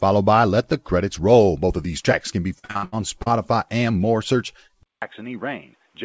followed by Let the Credits Roll. Both of these tracks can be found on Spotify and more. Search Jackson E. Rain, J A